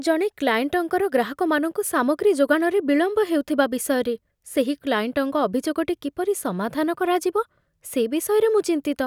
ଜଣେ କ୍ଲାଏଣ୍ଟଙ୍କର ଗ୍ରାହକମାନଙ୍କୁ ସାମଗ୍ରୀ ଯୋଗାଣରେ ବିଳମ୍ବ ହେଉଥିବା ବିଷୟରେ ସେହି କ୍ଲାଏଣ୍ଟଙ୍କ ଅଭିଯୋଗଟି କିପରି ସମାଧାନ କରାଯିବ, ସେ ବିଷୟରେ ମୁଁ ଚିନ୍ତିତ।